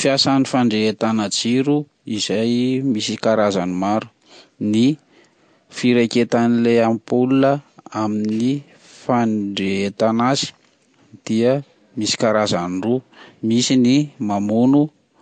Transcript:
fiasan'ny fandretana jiro izay misy karazany maro ny firaiketan'ny le ampola amin'ny fandrehetana azy ,dia misy karazany roa misy ny mamono